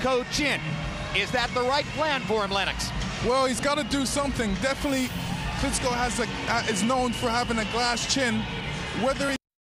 coach in. Is that the right plan for him, Lennox? Well, he's got to do something. Definitely, Klitschko has a, uh, is known for having a glass chin. Whether he